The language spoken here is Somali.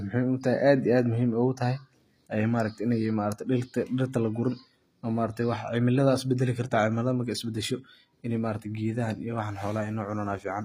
aad iyo aad muhiim oogu tahay in dirta lagurin oo cimilada isbadali kartaa, markeey isbadasho inaay geedaha xoolaha cunaan ayaa fican,